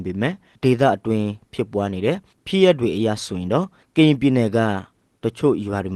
်ပေမဲ့ဒေသအတွင်းဖြစ်ပွားနေတဲ့ဖြစ်ရပ်တွေအရဆိုရင်တော့ကရင်ပြည်နယ်ကတချို့ရွာတွေ